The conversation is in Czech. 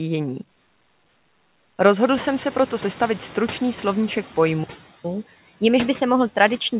jiní. Rozhodl jsem se proto sestavit stručný slovníček pojmů, jimiž by se mohl tradiční pohled